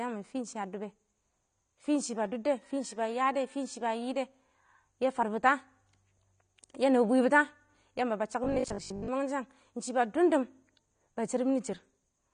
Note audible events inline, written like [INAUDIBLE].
mɪn fɪ ɪng shɪ a dʊbɛ fɪn shɪ ba dʊddɛ, [NOISE] fɪn shɪ ba yade fɪn shɪ ba yɪ de yɛ farbɪtɔ yɛ nɪbɔ bwɪbɪta yamba ba shak mɪnɛ shak ɪng shɪ nɪmanshang shɪ ba dʊmdʊm ba sheer mɪnɪ sheer